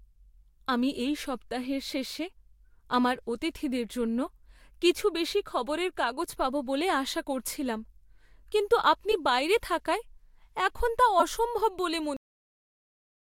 আমি এই সপ্তাহের শেষে আমার অতিথিদের জন্য কিছু বেশি খবরের কাগজ পাব বলে আশা করছিলাম, কিন্তু আপনি বাইরে থাকায় এখন তা অসম্ভব বলে মনে